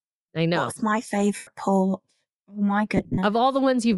I know. What's my favorite port? Oh my goodness. Of all the ones you've